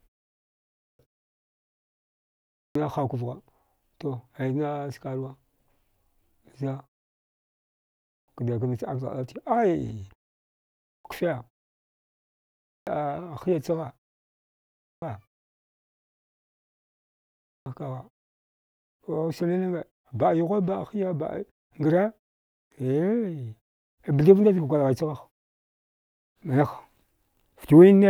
chana hauk vgha to aya naa skarwa za ayi kfe hya chagha chagha zghkagha uslilinga baɗ yghuwa baɗ hiya baɗ ngree yee bthubthachga gwalghai chagha ha mniwaha, ftwinne